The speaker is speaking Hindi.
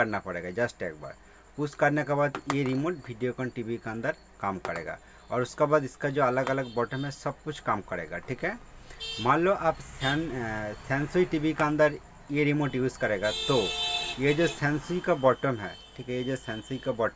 करना पड़ेगा जस्ट एक बार पुश करने के बाद ये रिमोट वीडियोकॉन टीवी के अंदर काम करेगा और उसके बाद इसका जो अलग अलग बॉटम है सब कुछ काम करेगा ठीक है मान लो आप सैन टी टीवी के अंदर ये रिमोट यूज़ करेगा तो ये जो सेंसी का बॉटम है ठीक है ये जो सेंसी का बॉटम